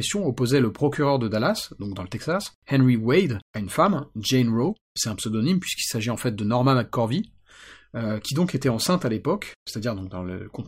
question opposait le procureur de Dallas, donc dans le Texas, Henry Wade, à une femme, Jane Roe, c'est un pseudonyme puisqu'il s'agit en fait de Norma McCorvey, euh, qui donc était enceinte à l'époque, c'est-à-dire donc dans le contexte